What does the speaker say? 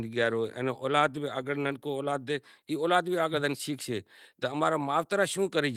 اماں رو نانکو اولاد سے ای بھی شیکھشے کہ اماں را مائتراں شوںکری